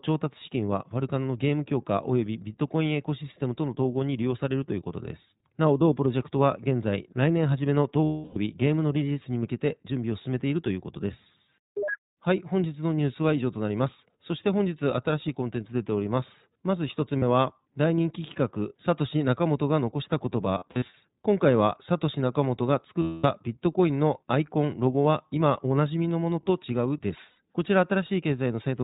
調達資金は、ファルカナのゲーム強化及びビットコインエコシステムとの統合に利用されるということです。なお、同プロジェクトは現在、来年初めのトびゲームのリリースに向けて準備を進めているということです。はい、本日のニュースは以上となります。そして本日新しいコンテンツ出ております。まず一つ目は、大人気企画、サトシ中本が残した言葉です。今回は、サトシ中本が作たビットコインのアイコン、ロゴは今おなじみのものと違うです。こちら新しい経済のサイト